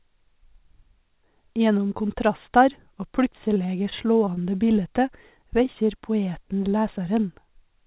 Gjennom kontrastar og plutselege slåande bilete vekkjer poeten lesaren.